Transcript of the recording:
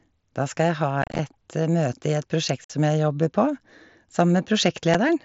Da skal jeg ha et møte i et prosjekt som jeg jobber på, sammen med prosjektlederen.